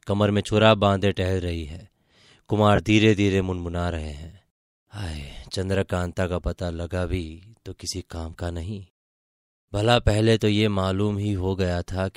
कमर में छुरा बांधे टहल रही है कुमार धीरे धीरे मुनमुना रहे हैं हाय चंद्रकांता का पता लगा भी तो किसी काम का नहीं भला पहले तो ये मालूम ही हो गया था